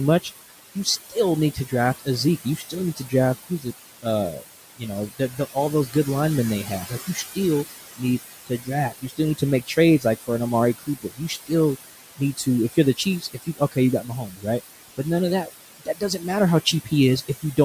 much, you still need to draft a Zeke. You still need to draft who's the uh, you know, the, the, all those good linemen they have. Like you still need to draft. You still need to make trades like for an Amari Cooper. You still need to if you're the Chiefs, if you okay, you got Mahomes, right? But none of that that doesn't matter how cheap he is if you don't